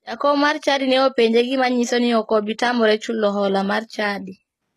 Jakom mar chadi ne openje gima nyiso ni ok obi tamore chulo hola mar chadi.